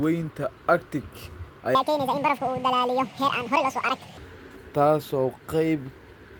badweynta Arctic ayaa keenaysa in barafku uu dhalaaliyo heer aan hore loo arag, taas oo qayb